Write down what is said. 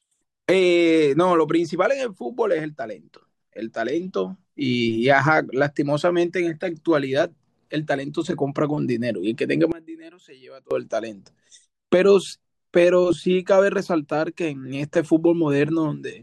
Eh, no, lo principal en el fútbol es el talento. El talento y, y ajá, lastimosamente en esta actualidad el talento se compra con dinero y el que tenga más dinero se lleva todo el talento. Pero, pero sí cabe resaltar que en este fútbol moderno donde